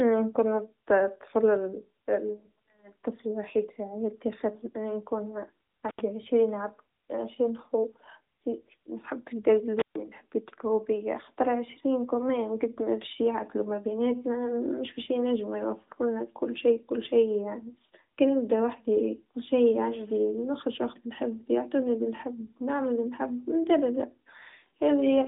الأخوة في العموم عز وجوة، لا ما أبي أكون وحيد، ما ابي أبدا ما اختار عمري اني اكون وحيدة، ترا إخواني هم نور عيوني سند الظهر القوة دايما وجود الاخوان. اللي عنده اخ ما- ما بيطيح ما بيحصل دايما